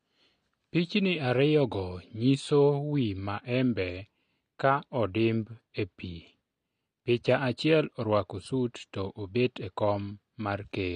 pichni ariyo go nyiso wi Maembe ka odimb e pi picha achiel orwako sut to obet e kom mar ker